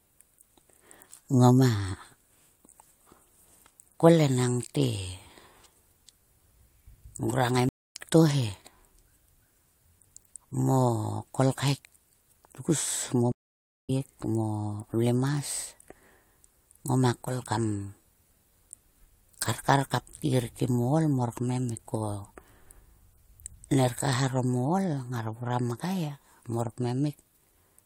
ngoma kol enangte ngrua ngaimik to he. Mo kolkhek tgus, mo mo vlemas ngoma kol kam karkar ka ptir kim o ool mor kmemik